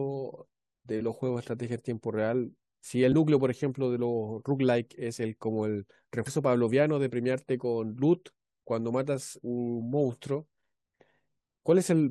núcleo de los juegos de estrategia en tiempo real? Si el núcleo, por ejemplo, de los roguelike es el como el refuerzo pavloviano de premiarte con loot cuando matas un monstruo. ¿Cuál es el,